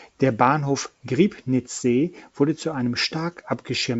Der Bahnhof Griebnitzsee wurde zu einem stark abgeschirmten